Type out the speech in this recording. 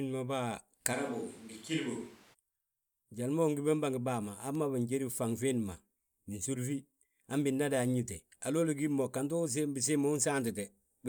ma ghara bóbi ngi gjíli bógi, njali ma ugi bembe ngi bàa ma hama binjédi bfaŋi biindi ma. Binsúdibi, han bina dan ñite, halooli ugím bo gantu usiim bisiimti siime unsaante.